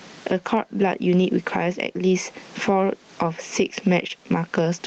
A cord blood unit requires at least four of six matched markers to